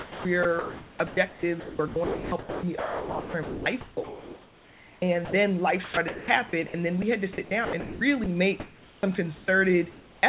career objectives were going to help us meet our long term life goals. And then life started to happen. And then we had to sit down and really make some concerted